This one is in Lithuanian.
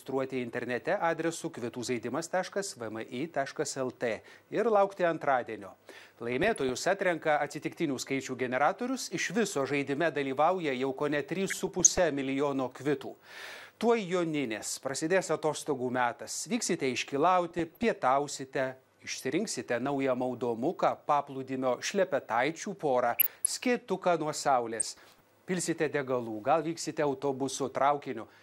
registruoti internete adresu kvituzaidimas.vmi.lt ir laukti antradienio. Laimėtojus atrenka atsitiktinių skaičių generatorius, iš viso žaidime dalyvauja jau ko ne 3,5 milijono kvitų. Tuo joninės prasidės atostogų metas. Vyksite iškilauti, pietausite, Išsirinksite naują maudomuką, paplūdimio šlepetaičių porą, skėtuką nuo saulės pilsite degalų, gal vyksite autobusu, traukiniu,